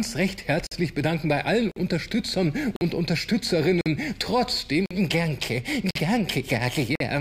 recht herzlich bedanken bei allen Unterstützern und Unterstützerinnen. Trotzdem, danke, danke, Gage. ja.